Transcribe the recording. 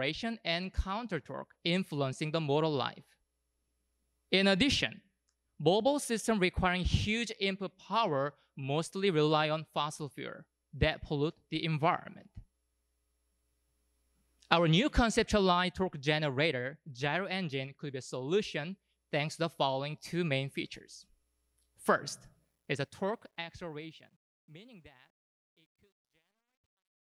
and counter-torque influencing the motor life. In addition, mobile systems requiring huge input power mostly rely on fossil fuel that pollute the environment. Our new conceptual line torque generator, gyro engine, could be a solution thanks to the following two main features. First is a torque acceleration, meaning that it could generate high torque